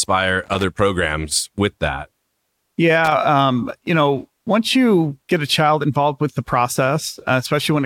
inspire other programs with that? Yeah. Um, you know, once you get a child involved with the process, uh, especially when